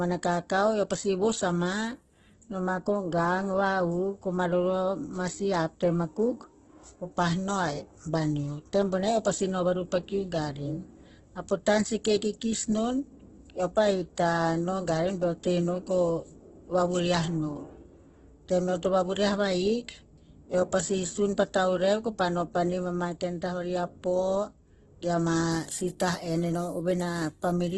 komana kakau, eo pasi vos ama, noma ko gang, va'huv ko malolo ma si hap tem akuk ko pa no aen baneo. Tem boneh varu eo pasi no aru pa kiu garen. A potan seke kikis non keo pa ikta no garen tehno ko vavuriah no. Tem eo to vavuriah vahik, eo pasi sun pa taurev ko pa no pa nem ama ta vari, a poh ge ama si tah enn ovena family